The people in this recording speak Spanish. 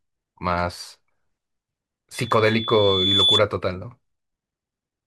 más psicodélico y locura total, ¿no?